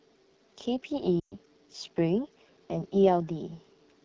K P E SPRING and E L D